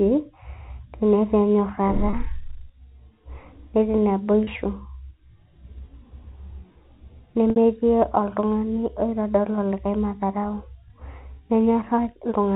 tenetii enyorrara, netii naboishu nemetii oltung'ani oitodol olikae madharau, nenyorra iltung'anak